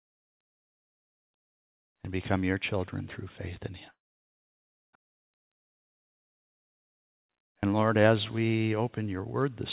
and become your children through faith in him. And Lord, as we open your word this